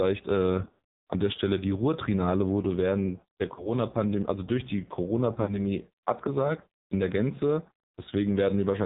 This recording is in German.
vielleicht äh, an der Stelle die Ruhrtrinale wurde während der Corona-Pandemie, also durch die Corona-Pandemie abgesagt in der Gänze. Deswegen werden wir wahrscheinlich